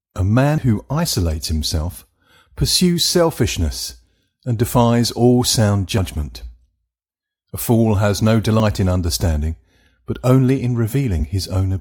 A man who isolates himself pursues selfishness and defies all sound judgment. A fool has no delight in understanding, but only in revealing his own